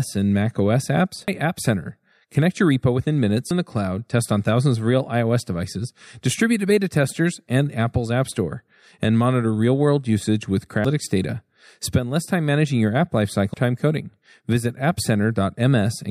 and Mac OS apps? App Center. Connect your repo within minutes, in the cloud, test on thousands of real iOS devices, distribute to beta testers and Apple's App Store, and monitor real world usage with crash analytics data. Spend less time managing your app lifecycle time coding. Visit appcenter.ms and